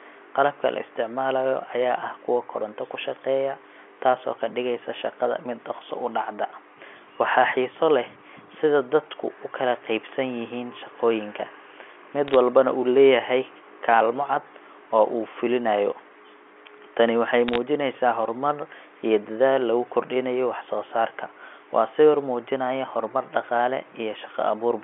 Qalabka la isticmaalayo ayaa ah kuwo koronto ku shaqeeya, taasoo ka dhigaysa shaqada mid dhakhso u dhacda. Waxaa xiiso leh sida dadku u kala qaybsan yihiin shaqooyinka, mid walbana uu leeyahay kaalmo cad oo uu fulinayo. Tani waxay muujinaysaa horumar iyo dadaal lagu kordhinayo waxsoosaarka. Waa sawir muujinaya horumar dhaqaale iyo shaqo-abuur